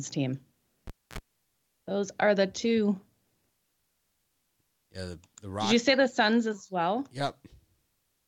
team. Those are the two. Yeah, the, the Rockets. Did you say the Suns as well? Yep.